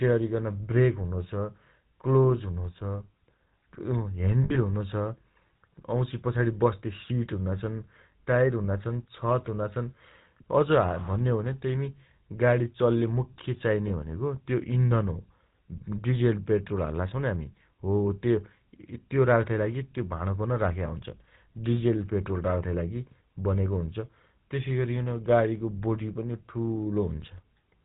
तेसइअरिकन ब्रेक हुनो छ । क्लोज हुनोछ । अ उ हेण्डिल हुनो छ । वाउँछि पछाडि बस्ते सिट हुना छन् । टाइर हुना छन् । छत हुना छन् । अझ भन्ने हो भने तेइमी गाडी चल्ले मुख्य चाइने भनेको त्यो इन्धन हो । डिजेल पेट्रोल हाल्ला छौँनी हामी हो त्यो राख्ताइ लागि त्यो भाणोपन राख्या हुन्छ । डिजेल पेट्रोल राख्ताइ लागि बनेको हुन्छ । तेसइअरिकन गाडीको बोडि पनि ठूलो हुन्छ ।